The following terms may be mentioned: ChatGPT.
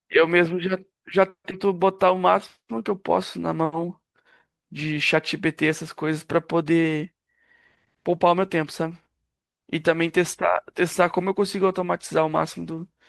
Eu mesmo já, já tento botar o máximo que eu posso na mão de ChatGPT, essas coisas, pra poder poupar o meu tempo, sabe? E também testar, testar como eu consigo automatizar o máximo do,